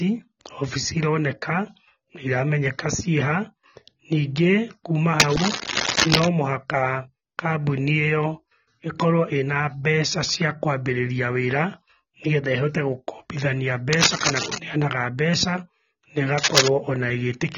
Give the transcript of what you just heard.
obici ironeka, nĩiramenyeka ciĩha. Ningĩ, kuma hau, no mũhaka kambuni ĩyo, ĩkorũo ĩna mbeca cia kũambĩrĩria wĩra, nĩgetha ĩhote gũkombithania mbeca kana kũneanaga mbeca, na ĩgakorũo ona ĩgĩtĩkĩrio